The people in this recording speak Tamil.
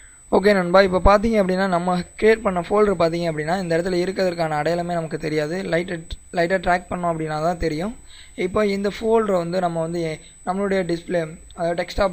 ஓகே நண்பா இப்போ பார்த்தீங்க அப்படின்னா நம்ம க்ரியேட் பண்ண ஃபோல்டர் பார்த்தீங்க அப்படின்னா இந்த இடத்துல இருக்கிறதுக்கான அடையாளமே நமக்கு தெரியாது லைட்டை லைட்டாக ட்ராக் பண்ணோம் அப்படின்னா தான் தெரியும் இப்போ இந்த ஃபோல்டரை வந்து நம்ம வந்து நம்மளுடைய டிஸ்பிளே அதாவது டெக்ஸ்டாப்பில்